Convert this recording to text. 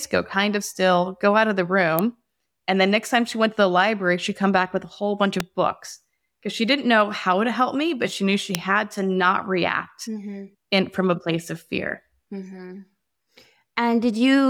go kind of still, go out of the room. And then next time she went to the library, she'd come back with a whole bunch of books because she didn't know how to help me, but she knew she had to not react mm-hmm. in, from a place of fear. Mm-hmm. And did you